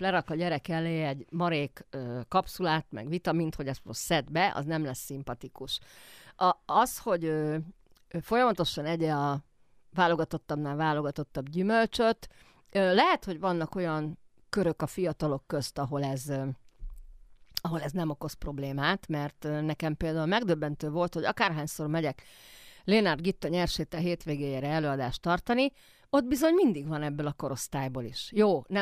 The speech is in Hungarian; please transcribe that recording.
lerak a gyerek elé egy marék ö, kapszulát, meg vitamint, hogy ezt most szed be, az nem lesz szimpatikus. A, az, hogy ö, folyamatosan egye a válogatottabbnál válogatottabb gyümölcsöt, ö, lehet, hogy vannak olyan körök a fiatalok közt, ahol ez ö, ahol ez nem okoz problémát, mert nekem például megdöbbentő volt, hogy akárhányszor megyek Lénár Gitta nyersét a hétvégére előadást tartani, ott bizony mindig van ebből a korosztályból is. Jó, nem